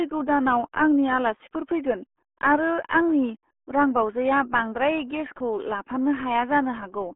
फैगौ दानाव आंनि आलासिफोर फैगोन, आरो आंनि रांबावजाया बांद्राय गेसखौ लाफानो हाया जानो हागौ।